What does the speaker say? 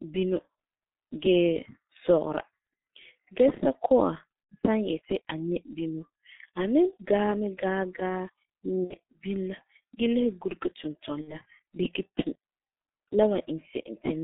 binɔ gee sɔgera gee sakua san yeti a nyɛ binɔ, a ni gaa me gaa binɔ la gee le guregɛ tintunɔ la pi ti